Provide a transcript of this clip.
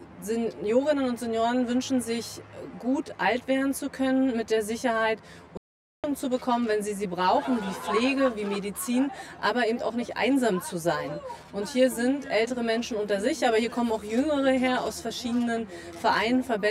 Seniorinnen und Senioren wünschen sich, äh, gut alt werden zu können, mit der Sicherheit zu bekommen, wenn sie sie brauchen, wie Pflege, wie Medizin, aber eben auch nicht einsam zu sein. Und hier sind ältere Menschen unter sich, aber hier kommen auch Jüngere her aus verschiedenen Vereinen, Verbänden.